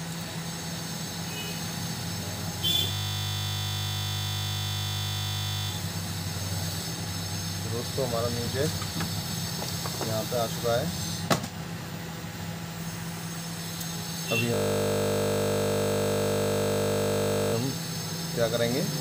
दोस्तों हमारा नीचे यहाँ पे आ चुका है अभी हम क्या करेंगे